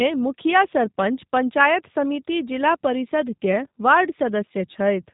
मुखिया सरपञ्च पञ्चायत समिति जिला परिषद के वार्ड सदस्य छथि